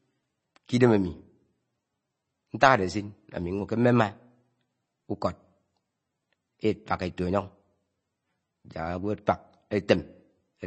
ke īdem āmi ṉták áde ásin ami nwo ke. m̃me mma ukod etuaka eto āyōng ỹak agwo ētúák ētem